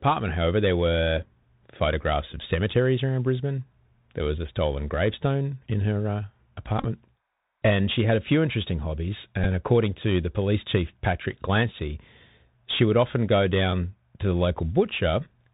apartment, however, there were photographs of cemeteries around Brisbane. There was a stolen gravestone in her uh, apartment. And she had a few interesting hobbies. And according to the police chief, Patrick Glancy, she would often go down to the local butcher